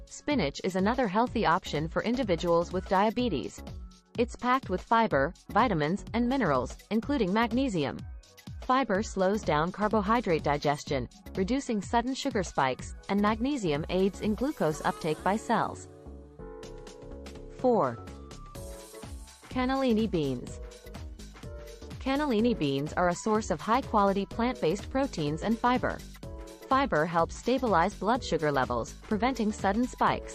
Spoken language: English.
Spinach is another healthy option for individuals with diabetes. It's packed with fiber, vitamins, and minerals, including magnesium. Fiber slows down carbohydrate digestion, reducing sudden sugar spikes, and magnesium aids in glucose uptake by cells. 4. Cannellini beans. Cannellini beans are a source of high-quality plant-based proteins and fiber. Fiber helps stabilize blood sugar levels, preventing sudden spikes.